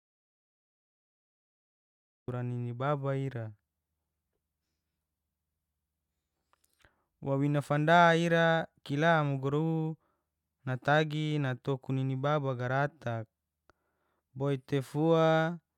tura nini baba ira, wawina fanda ira kila muguru natagi ntokun nini baba garatak boit tefua